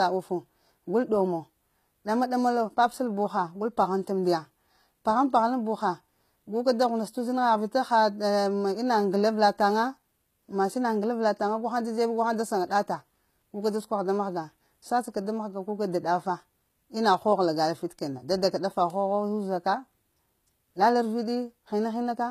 ufu, gul ɗomo ɗama-ɗama lo papəsal buha gul pahənta amdiya, paghaŋ paghalən buha, guka da hunəst t'uzinaha vita haɗe məŋ ina ŋglə avəla taŋa mashina avəlatan na gu ghaŋ da dzeb na gu ghan da saŋa da ta gu ka da səkwaha da mahga sasa ka mahga guka də ɗafa, ina ghogh lagala fit kena dada ka ɗafa ghogho zuza ka lala arviɗi hina-hina zuza ka lala arviɗi hina-hina ka,